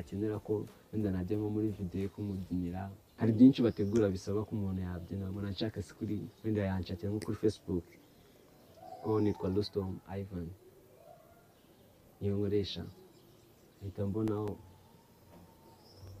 yakenera ko wenda najyamo muri videwo kumubyinira hari byinshi bategura bisaba ko umuntu yabyina ngo nashaka si kuri wenda yanshakira nko kuri facebook uwo nitwa lustom ivan niyo nkoresha ahita mbonaho